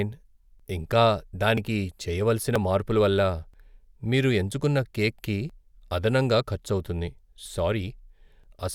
ఇంకా దానికి చేయవలసిన మార్పుల వల్ల మీరు ఎంచుకున్న కేక్కి అదనంగా ఖర్చు అవుతుంది, సారీ.